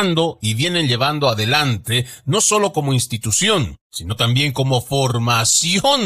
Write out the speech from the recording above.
y vienen llevando adelante, no solo como institución, sino también como formación